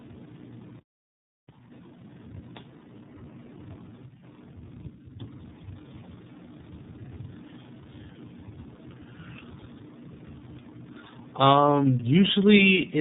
um, usually